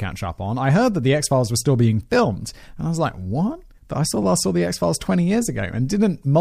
catch up on. I heard that The X Files were still being filmed, and I was like, what? I still last saw The X Files 20 years ago, and didn't